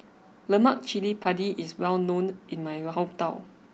Lemak Cili Padi is well known in my hometown